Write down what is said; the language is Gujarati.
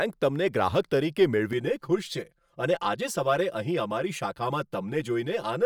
બેંક તમને ગ્રાહક તરીકે મેળવીને ખુશ છે અને આજે સવારે અહીં અમારી શાખામાં તમને જોઈને આનંદ